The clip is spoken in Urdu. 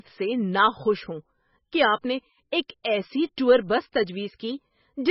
سے ناخوش ہوں کہ آپ نے ایک ایسی ٹور بس تجویز کی